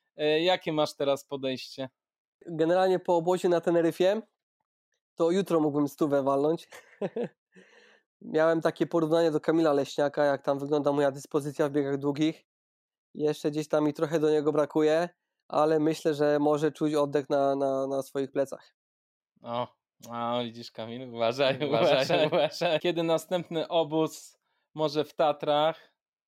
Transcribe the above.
Jakie masz teraz podejście? Generalnie po obozie na Teneryfie to jutro mógłbym stówę walnąć. Miałem takie porównanie do Kamila Leśniaka, jak tam wygląda moja dyspozycja w biegach długich. Jeszcze gdzieś tam mi trochę do niego brakuje, ale myślę, że może czuć oddech na, na, na swoich plecach. O, a, widzisz Kamil, uważaj, uważaj. Kiedy następny obóz może w Tatrach?